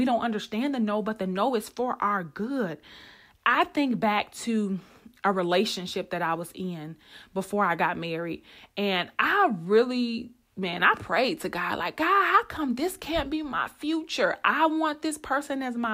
don't understand the no but the no is for our good i think back to a relationship that i was in before i got married and i really man, I prayed to God, like, God, how come this can't be my future? I want this person as my